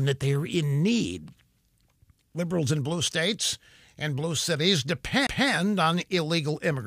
that they're in need. Liberals in blue states and blue cities depend on illegal immigrants